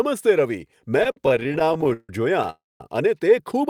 નમસ્તે રવિ, મેં પરિણામો જોયા અને તે ખૂબ